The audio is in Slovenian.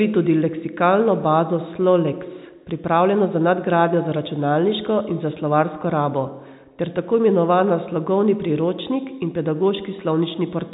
tudi leksikalno bazo Sloleks, pripravljeno za nadgradnjo za računalniško in za slovarsko rabo, ter tako imenovana Slogovni priročnik in Pedagoški slovnični